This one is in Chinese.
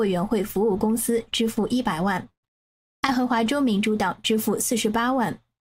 委员会服务公司支付一百万。爱荷华州民主党支付四十八万，